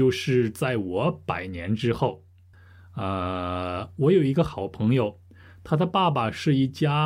就是在我百年之后。呃，我有一个好朋友，他的爸爸是一家